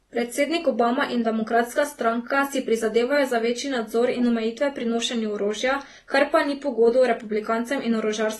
Predsednik Obama in demokratska stranka si prizadevajo za večji nadzor in omejitve pri nošenju orožja, kar pa ni po godu republikancem in orožarskim